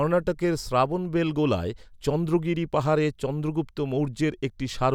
কর্ণাটকের শ্রাবণবেলগোলায়, চন্দ্রগিরি পাহাড়ে চন্দ্রগুপ্ত মৌর্যের একটি স্মারক